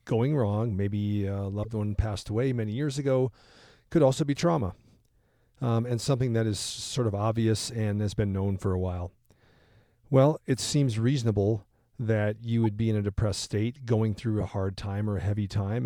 going wrong. Maybe a loved one passed away many years ago, could also be trauma, um, and something that is sort of obvious and has been known for a while. Well, it seems reasonable that you would be in a depressed state going through a hard time or a heavy time,